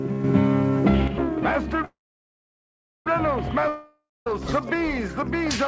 Master Reynolds, Master Reynolds, the bees, the bees